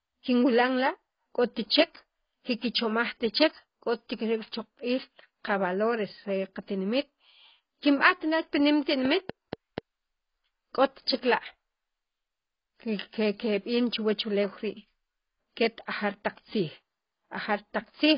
kinwilan la' k'ot chek kikchomajt chek kichoq'b'iil qa valores re qatinimit kinb'ant nem tinimet k'ot chek la' ke keb'in chuwach uleew rii' ket ajeer taq tziij ajaar taq tziij